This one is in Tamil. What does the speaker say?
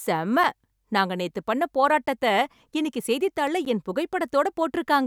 செம ! நாங்க நேத்து பண்ண போராட்டத்த, இன்னைக்கு செய்தித்தாள்ல என் புகைப்படத்தோடு போட்ருக்காங்க.